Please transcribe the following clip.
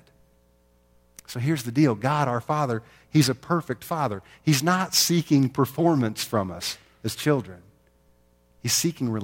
So here's the deal God, our Father, He's a perfect Father. He's not seeking performance from us as children, He's seeking